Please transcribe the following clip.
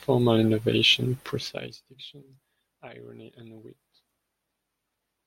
formal innovation, precise diction, irony, and wit.